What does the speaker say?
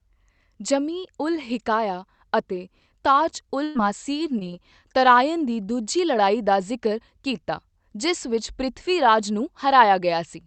ਜਮੀ ਉਲ ਹਿਕਾਯਾ ਅਤੇ ਤਾਜ ਉਲ ਮਾਸੀਰ ਨੇ ਤਰਾਇਨ ਦੀ ਦੂਜੀ ਲੜਾਈ ਦਾ ਜ਼ਿਕਰ ਕੀਤਾ, ਜਿਸ ਵਿੱਚ ਪ੍ਰਿਥਵੀ ਰਾਜ ਨੂੰ ਹਰਾਇਆ ਗਿਆ ਸੀ।